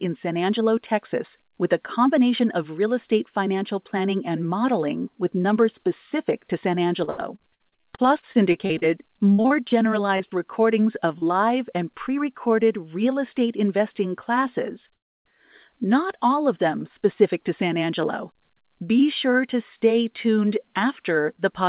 in San Angelo, Texas, with a combination of real estate financial planning and modeling with numbers specific to San Angelo. Plus, syndicated, more generalized recordings of live and pre recorded real estate investing classes, not all of them specific to San Angelo. Be sure to stay tuned after the